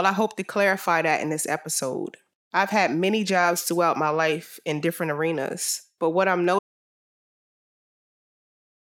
I hope to clarify that in this episode. I've had many jobs throughout my life in different arenas, but what I'm noticing